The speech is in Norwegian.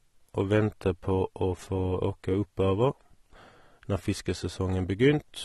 Og ventet på å få åke oppover når fiskesesongen begynt.